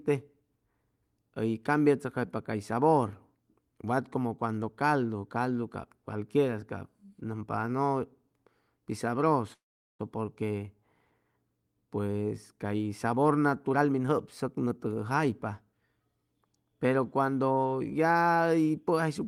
hʉy cambiachʉcjaypa cay sabor wat como cuando caldu caldu cap cualquiera cap nʉmpa nʉ pit sabroso porque pues cay sabor natual min jʉbsʉg nʉ tʉʉjaypa pero cuando ya hʉy pʉjayshucpa